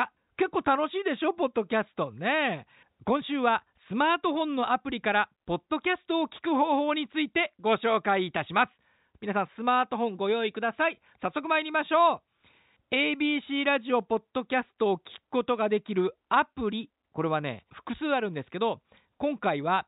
か結構楽しいでしょポッドキャストね今週はスマートフォンのアプリからポッドキャストを聞く方法についてご紹介いたします皆さんスマートフォンご用意ください早速参りましょう ABC ラジオポッドキャストを聞くことができるアプリこれはね複数あるんですけど今回は